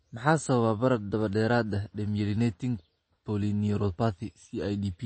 Maxaa sababa barar dabadheeraad ah demyelinating polyneuropathy (CIDP)?